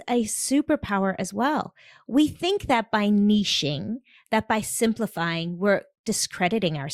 a superpower as well. We think that by niching, that by simplifying, we're discrediting